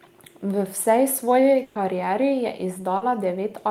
V vsej svoji karieri je izdala devet